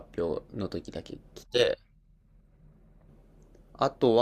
発表の時だけ来てあと